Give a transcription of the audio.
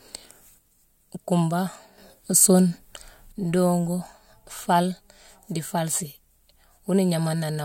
kumba, suuna, nduugu, faale, di faalesi, wuuna ignama nooné